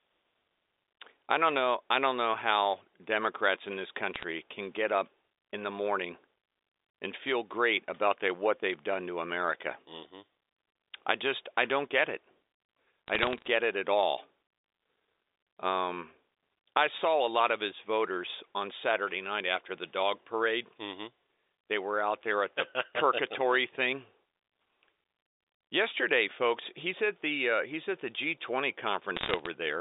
I don't know. I don't know how Democrats in this country can get up in the morning and feel great about they, what they've done to America. Mm-hmm. I just I don't get it. I don't get it at all. Um, I saw a lot of his voters on Saturday night after the dog parade. Mm-hmm. They were out there at the purgatory thing. Yesterday, folks, he's at the uh, he's at the G20 conference over there,